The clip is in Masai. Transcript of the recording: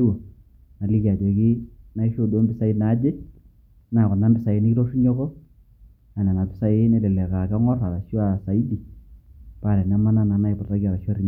naliki ajoki aishoo duo impisai naaje, na kuna impisai nikitorrinyoko. Ore nena pisai nelelek a keng'or ashu a azaidi, pa tenemana naa naiputaki ashu arrinyoki